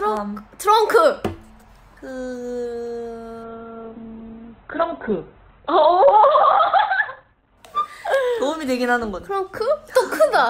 렁크 음. 트렁크. 그 음, 크렁크. 어. 도움이 되긴 하는 건. 크렁크? 또 크다.